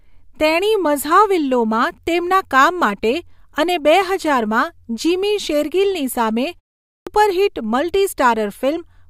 તેણી 'મઝહાવિલ્લુ'માં તેમના કામ માટે અને બે હજારમાં જીમી શેરગીલની સામે super hit multi starrer film